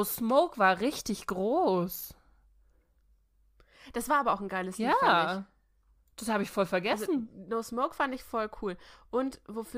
Smoke war richtig groß. Das war aber auch ein geiles Lied, ja. Das habe ich voll also, vergessen. Also, no Smoke fand ich voll cool. Und wofür